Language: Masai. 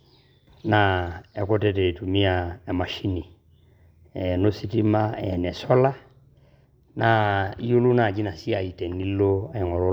Naa ekutita aitumia e mashini eno sitima, ashu solar. Naa iyiolou naaji ina siai tenilo aing`oru